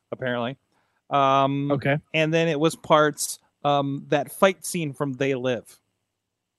apparently. Um, okay. And then it was parts um, that fight scene from They Live.